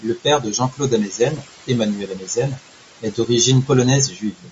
Le père de Jean Claude Ameisen, Emanuel Ameisen, est d'origine polonaise et juive.